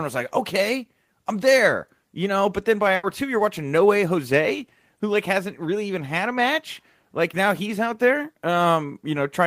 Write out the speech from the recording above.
was like, "Okay, I'm there," you know. But then by hour two, you're watching No Way Jose, who like hasn't really even had a match. Like now he's out there, um, you know, trying